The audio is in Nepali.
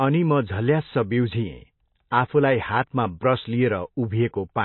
अनि म झल्यास्स बिउझिएँ, आफूलाई हातमा ब्रस लिएर उभिएको